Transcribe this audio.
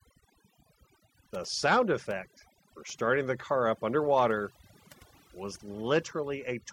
The sound effect for starting the car up underwater was literally a